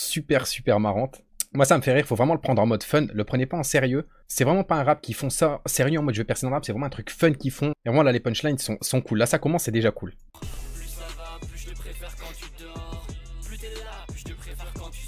super, super marrantes. Moi, ça me fait rire. Faut vraiment le prendre en mode fun. Le prenez pas en sérieux. C'est vraiment pas un rap qui font ça sérieux en mode je vais percer dans rap. C'est vraiment un truc fun qu'ils font. Et vraiment, là, les punchlines sont, sont cool. Là, ça commence, c'est déjà cool.